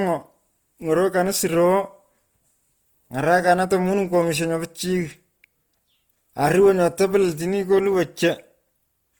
suro. ng’arakanin ato moning kwomisho nyo pichiy aruwon nyo tapilil otini koluwo cho.